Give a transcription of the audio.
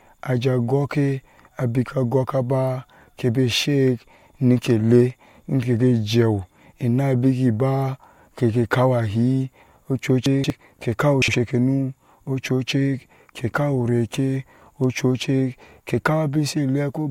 ajeŋ jaa gɔɔke abika gɔɔka ba ke be shik nike le ni gai jawh inɛ beki gai ba ke gai kauna ahɛ ochu chikke kau cheke nu ochu chik ke kan obin shele ko